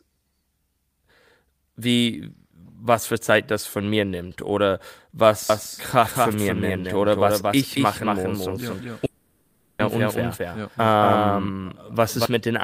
wie, was für Zeit das von mir nimmt oder was Kraft von mir nimmt oder was ich machen muss und ja. unfair. Ja. Ähm, was ist mit den